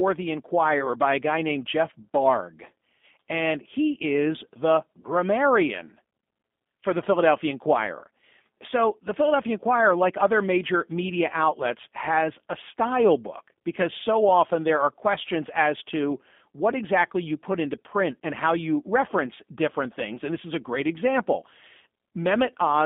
the Inquirer by a guy named Jeff Barg. And he is the grammarian for the Philadelphia Inquirer. So, the Philadelphia Inquirer, like other major media outlets, has a style book because so often there are questions as to what exactly you put into print and how you reference different things. And this is a great example. Mehmet Oz